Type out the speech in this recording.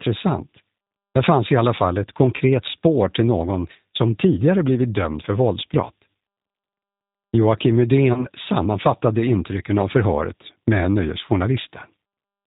intressant. Där fanns i alla fall ett konkret spår till någon som tidigare blivit dömd för våldsbrott. Joakim Udén sammanfattade intrycken av förhöret med nöjesjournalisten.